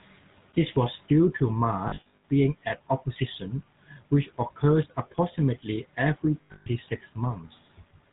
This was due to Mars being at opposition, which occurs approximately every twenty-six months.